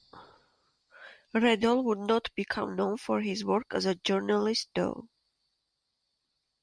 Redol would not become known for his work as a journalist though.